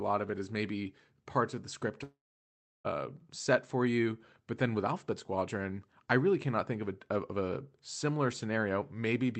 lot of it is maybe parts of the script uh, set for you. But then with Alphabet Squadron, I really cannot think of a, of a similar scenario, maybe